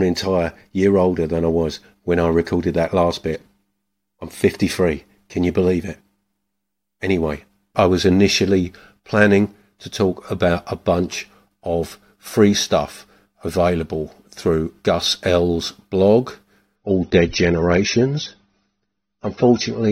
an entire year older than I was when I recorded that last bit. I'm 53. Can you believe it? Anyway, I was initially planning to talk about a bunch of free stuff available through Gus L's blog, All Dead Generations. Unfortunately,